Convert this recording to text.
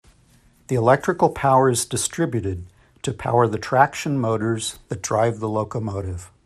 The electrical power is distributed to power the traction motors that drive the locomotive.